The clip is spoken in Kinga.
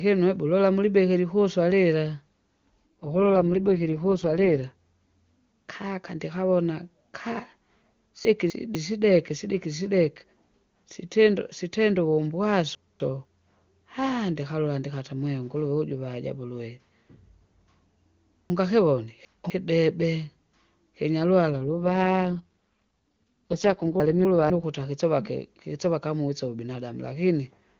ihinu ibulola mulibihi likuswalila, uhulola mulibwihili ukuswalila, kaaka! ndihavona, kaa! siidekile isideke sideki sedeke, sitendu sitendu uvubwaso, haa! ndikalola ndikata mwe nguru uju vajabu lwe. Ungakivone ihidebe, hinyalwala luvaa, usaka unguruwe alimile ukuta kisovake- kisova kamusa ubinadamu lakini,